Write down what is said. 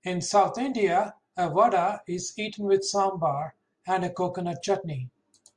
In South India, a vada is eaten with "sambar" and a coconut chutney.